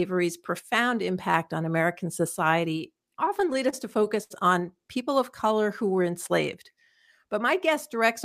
slavery's profound impact on American society often lead us to focus on people of color who were enslaved. But my guest directs